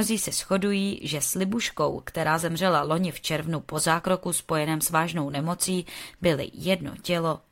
Mnozí se shodují, že s Libuškou, která zemřela loni v červnu po zákroku spojeném s vážnou nemocí, byly jedno tělo